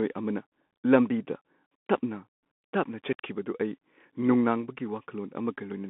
ꯑꯃꯅ ꯂꯝꯕꯤꯗ ꯇꯞꯅ-ꯇꯞꯅ ꯆꯠꯈꯤꯕꯗꯨ ꯑꯩ ꯅꯨꯡꯅꯥꯡꯕꯒꯤ ꯋꯥꯈꯜꯂꯣꯟ ꯑꯃꯒ ꯂꯣꯏꯅꯅ